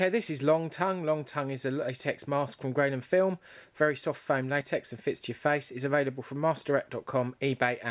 this is Long Tongue. Long Tongue is a latex mask from Greyland Film. Very soft foam latex and fits to your face. is available from Masks-Direct.com, eBay